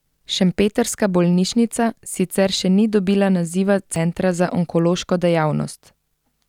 Šempetrska bolnišnica sicer še ni dobila naziva centra za onkološko dejavnost.